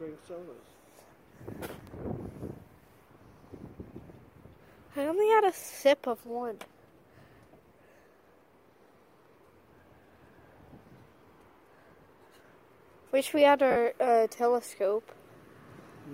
drink sodas. I only had a sip of one. Wish we had our uh, telescope. It